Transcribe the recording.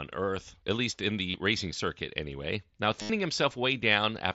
earth, at least in the racing circuit anyway. Now, thinning himself way down after